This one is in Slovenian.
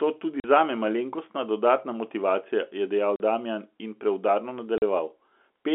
to tudi zame malenkostna dodatna motivacija," je dejal Damjan in preudarno nadaljeval: